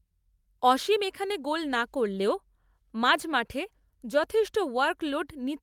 অসীম, এখানে গোল না করলেও, মাঝমাঠে যথেষ্ট ওয়ার্ক লোড